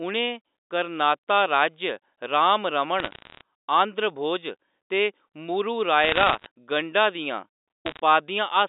उʼनें 'करनाता राज्य राम रमण', 'आंध्र भोज' ते 'मूरु रायरा गंडा' दियां उपाधियां